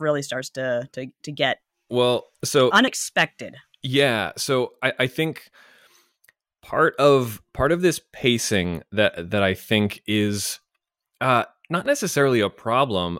really starts to to to get well so unexpected. Yeah. So I, I think part of part of this pacing that that I think is uh not necessarily a problem,